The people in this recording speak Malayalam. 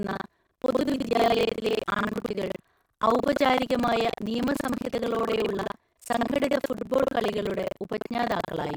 പൊതുവിദ്യാലയത്തിലെ ആൺകുട്ടികൾ, ഔപചാരികമായ നിയമസംഹിതകളോടെയുള്ള സംഘടിത ഫുട്ബോൾ കളികളുടെ ഉപജ്ഞാതാക്കളായി.